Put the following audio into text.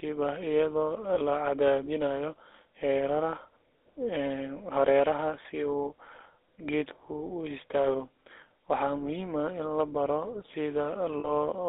ah iyadoo la cadaadinayo hareeraha si uu geedku u istaago. Waxaa muhiim ah in la baro sida loo